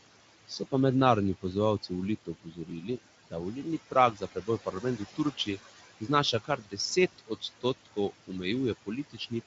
So pa mednarodni opazovalci volitev opozorili, da volilni prag za preboj v parlament v Turčiji, ki znaša kar deset odstotkov, omejuje politični